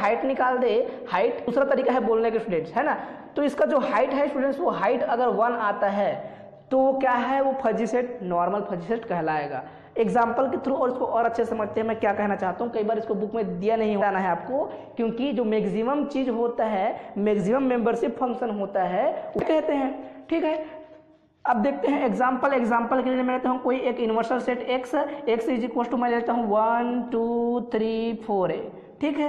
height निकाल दे height दूसरा तरीका है बोलने के स्टूडेंट्स है ना तो इसका जो हाइट है स्टूडेंट्स वो हाइट अगर वन आता है तो वो क्या है वो fuzzy set normal fuzzy set कहलाएगा एग्जाम्पल के थ्रू और इसको और अच्छे समझते हैं मैं क्या कहना चाहता हूँ कई बार इसको बुक में दिया नहीं जाना है आपको क्योंकि जो मैक्सिमम चीज़ होता है मैक्सिमम मेंबरशिप फंक्शन होता है कहते हैं ठीक है अब देखते हैं एग्जाम्पल एग्जाम्पल के लिए मैं लेता हूँ कोई एक universal set X X is equal to मैं लेता हूँ वन टू थ्री फोर ए ठीक है